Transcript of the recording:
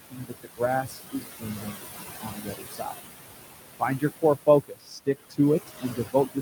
thinking that the grass is greener on the other side. Find your core focus, stick to it, and devote your time